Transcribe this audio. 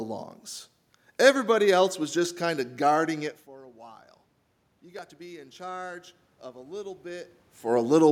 belongs. Everybody else was just kind of guarding it for a while. You got to be in charge of a little bit for a little